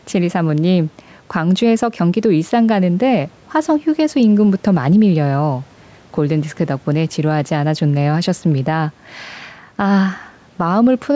7235님, 광주에서 경기도 일산 가는데 화성 휴게소 인근부터 많이 밀려요. 골든디스크 덕분에 지루하지 않아 좋네요 하셨습니다. 아, 마음을 푸는